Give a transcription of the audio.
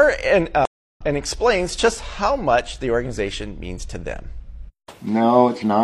and, uh, and explains just how much the organization means to them. No, it's not